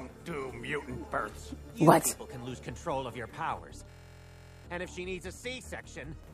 do mutant births. You what? people can lose control of your powers, and if she needs a C-section...